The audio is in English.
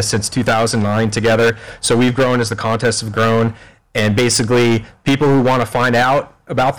since 2009 together. So we've grown as the contests have grown, and basically people who want to find out about the